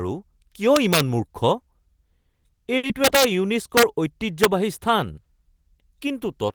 কিয় ইমান মূৰ্খ? এইটো এটা ইউনেস্কোৰ ঐতিহ্যবাহী স্থান কিন্তু